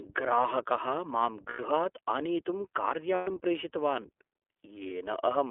ग्राहकः मां गृहात् आनेतुं कार्यानं प्रेषितवान्, येन अहं